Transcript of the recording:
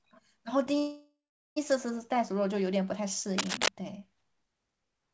然后第一次吃袋鼠肉就有点不太适应，对。